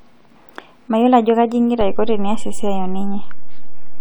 mayiolo ajo kaji ingira aiko tenias esiai oninye